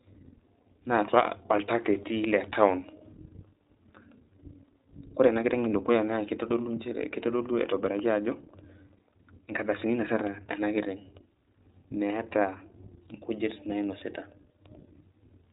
na atua orpaka etii le taon. Kore ena kiteng' edukuya na kitodolu njere, kitodolu aitobiraki ajo, inkardasini inasita ena kiteng'. Meeta nkujit nainosita.